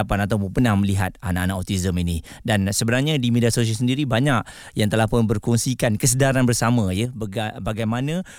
ataupun pernah melihat anak-anak autism ini dan sebenarnya di media sosial sendiri banyak yang telah pun berkongsikan kesedaran bersama ya bagaimana